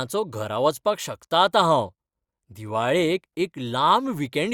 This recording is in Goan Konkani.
घरा वचपाक शकतां आतां हांव दिवाळेक एक लांब वीकेंड